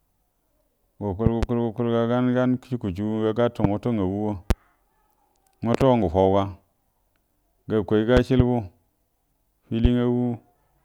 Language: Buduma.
gukuəl gukuəl gukuəl ga ganie gan cuku cuku ga gatu moto ngagu, moto nga fauw ga ga koy gacəlbuə fili ngagu